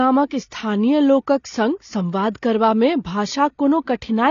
स्थानीय लोकक सङ्ग संवाद करबामे भाषाक कोनो कठिनाइ